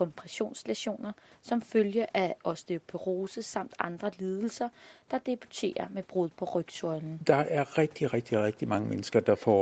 kompressionslesioner som følge af osteoporose samt andre lidelser, der debuterer med brud på rygsøjlen. Der er rigtig, rigtig, rigtig mange mennesker, der får